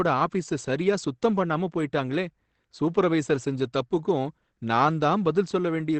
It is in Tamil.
ஆஃபீஸ சரியா சுத்தம் பண்ணாம போயிட்டாங்களே, சூப்பர்வைசர் செஞ்ச தப்புக்கும் நான் தான் பதில் சொல்ல வேண்டியிருக்கும்.